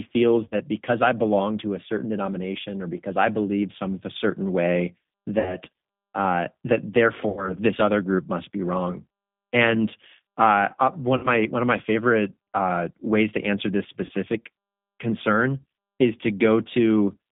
feels that because I belong to a certain denomination or because I believe some a certain way, that uh, that therefore this other group must be wrong. And uh, uh one my one of my favorite uh, ways to answer this specific concern is to go to